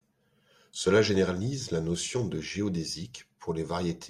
Cela généralise la notion de géodésique pour les variétés